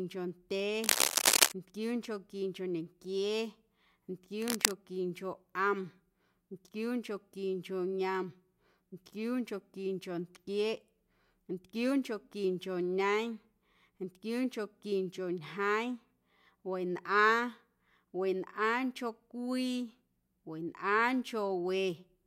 ndyee, ntquiuunchonquincho ñenquiee, ntquiuunchonquincho ꞌom, ntquiuunchonquincho yom, ntquiuunchonquincho ntquieeꞌ, ntquiuunchonquincho ñeeⁿ, ntquiuunchonquincho ñjeeⁿ, wenꞌaaⁿ, wenꞌaaⁿncho cwii, wenꞌaaⁿncho we.